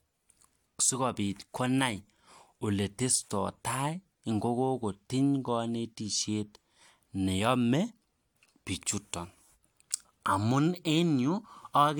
sikopit konai ole testai tai ngo kokotiny kanetishet ne yame pichuton amu en